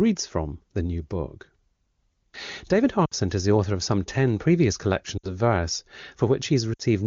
reads from the new book. David Harsent is the author of some ten previous collections of verse, for which he has received